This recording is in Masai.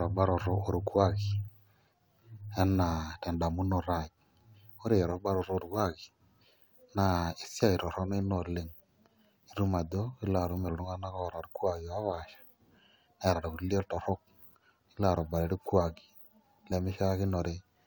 erubaroto orkuaki enaa tendamunoto aai ore erubaroto orkuaki naa esiai torrono ina oleng' itum ajo ilo atum iltung'anak oopaasha neeta irkulie iltorrok nilo arubare irkuaki lemishiakinore